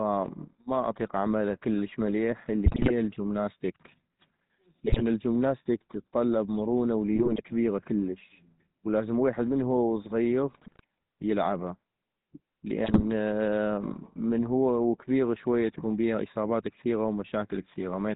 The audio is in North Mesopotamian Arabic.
ما اطيق اعملا كلش مليح الي هي الجومناستك - لان الجومناستك تتطلب مرونة وليونة كبيغة كلش - ولازم ويحد من هو وصغيغ يلعبا ، لان من هو وكبيغ شوية تكون بيها اصابات كثيغة ومشاكل كثيغة ما